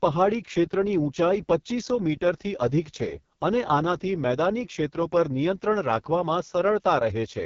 પહાડી ક્ષેત્રની ઊંચાઈ પચ્ચીસો મીટરથી અધિક છે અને આનાથી મેદાની ક્ષેત્રો પર નિયંત્રણ રાખવામાં સરળતા રહે છે.